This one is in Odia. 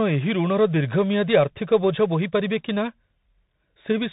ଏହି ଋଣର ଦୀର୍ଘମିଆଦୀ ଆର୍ଥିକ ବୋଝ ବୋହି ପାରିବେ କି ନା, ସେ